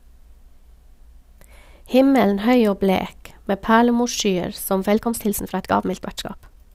Himmelen høy og blek, med perlemorsskyer som velkomsthilsen fra et gavmildt vertskap.